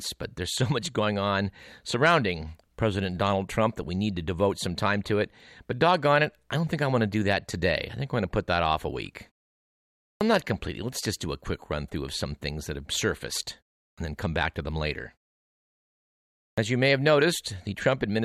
but there's so much going on surrounding President Donald Trump that we need to devote some time to it. But doggone it, I don't think I want to do that today. I think I'm going to put that off a week. Well, not completely. Let's just do a quick run through of some things that have surfaced and then come back to them later. As you may have noticed, the Trump